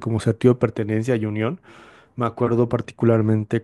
como sentido de pertenencia y unión, Me acuerdo particularmente